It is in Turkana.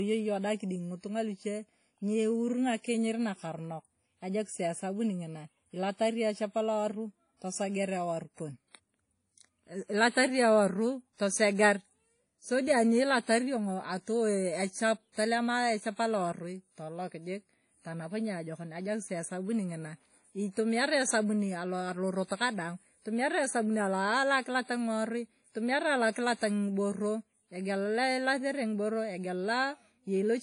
toyei yong dai kidding ng’itunga luchie, nyieur ng’akinyir nakarinok ajokis esabuni ng’ina ilatari echap alooru teseger eworu, ilatari eworo toseger sodi aniilatar yong’o, telema echap aloworoi tolok jik tanap niajokon ajokis esabuni ng’ina, iturniyara esabuni alorot kadaang, iturniara esabuni, alorot aluakilat ngiorui itumiara alokilat ng’iboro, egela lailatare ngiboro engela lailatare, eyei lochia